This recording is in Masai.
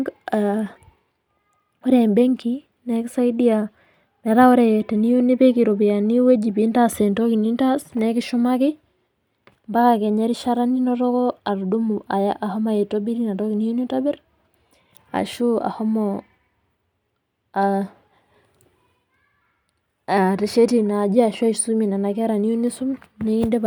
ore embenki naa ekisaidia metaa ore teniyeu nipik iropiyiani eweji pintaas entoki nintaas naa ekishumaki impala kenya erishata ninotoko atudumu ashomo aitobirie inatoki niyeu nintobir ashu ashomo ateshetie inaaji ashu aisumie nena inkera niyeu nisumie ,nikindipa